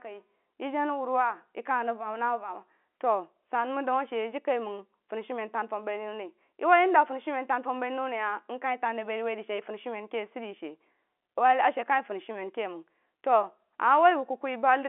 kai ye janawururuwa ye kah rig vəm na avəm to sid məng dəg a she jirikaiməng funisumen tanfam bai nou rig re ye wuh yen da funisumen nəu rig re ye wuh da funisumen tan fəm bai nou re hah rikah tan mai wuh de she wuh funisumen ke sid de she wil ashe kah funisumen ke məng to ama woi bəg kuku.